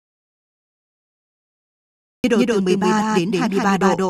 đến nhiệt độ từ 13 đến 23 độ.